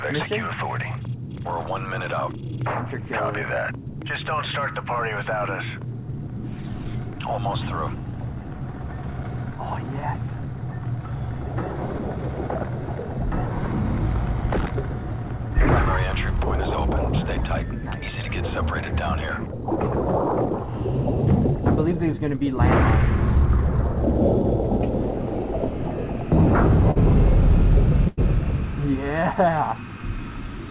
execute Missing? authority. We're one minute out. Copy that. Just don't start the party without us. Almost through. Oh, yes. Primary entry point is open. Stay tight. Easy to get separated down. going to be landmines. Yeah!